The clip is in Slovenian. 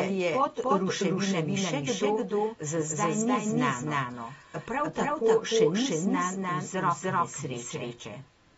Ali je pod ruševinami še kdo, za zdaj ni znano, prav tako še ni znan vzrok nesreče.